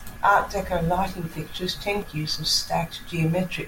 Art Deco lighting fixtures tended make use of stacked geometric